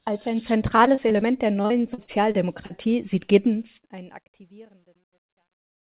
Als ein zentrales Element der neuen Sozialdemokratie sieht Giddens einen aktivierenden Sozialstaat.